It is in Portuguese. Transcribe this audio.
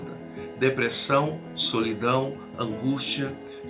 Depressão, solidão, angústia,